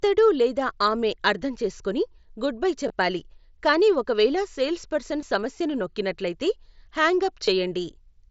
అతడు లేదా ఆమె అర్థం చేసుకొని, గుడ్బై చెప్పాలి, కానీ ఒకవేళ సేల్స్ పర్సన్ సమస్యను నొక్కినట్లయితే, హ్యాంగ్ అప్ చేయండి.